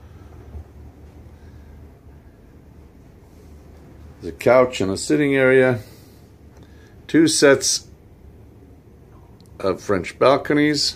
The couch and a sitting area. Two sets of French balconies.